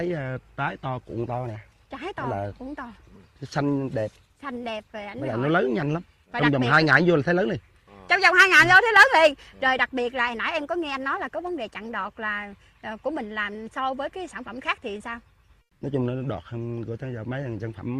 thấy à, trái to cuộn to nè. Trái to là cuộn to. Xanh đẹp xanh đẹp về ảnh nó lớn nhanh lắm và trong vòng biệt... hai ngày vô là thấy lớn liền ờ. trong vòng hai ngày vô thấy lớn liền rồi đặc biệt là nãy em có nghe anh nói là có vấn đề chặn đọt là ờ, của mình làm so với cái sản phẩm khác thì sao nói chung nó đọt hơn của tới giờ mấy sản phẩm